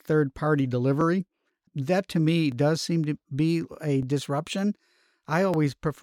third party delivery. That to me does seem to be a disruption. I always prefer